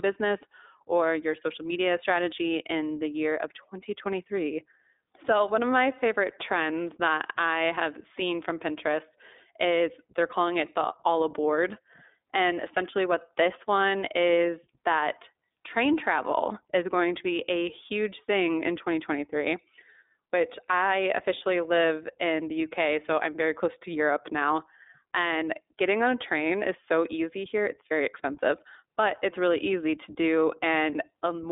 business or your social media strategy in the year of 2023. So, one of my favorite trends that I have seen from Pinterest is they're calling it the all aboard. And essentially, what this one is that train travel is going to be a huge thing in 2023, which I officially live in the UK, so I'm very close to Europe now. And getting on a train is so easy here. It's very expensive, but it's really easy to do. And um,